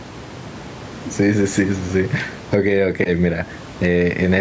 Sí, sí, sí, sí, sí. Ok, ok, mira, eh, en